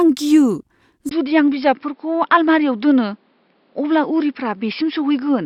आं गियो जुदिआं बिजाबफोरखौ आलमारिआव दोनो, अब्ला उरिफोरा बेसिम सौहैगोन।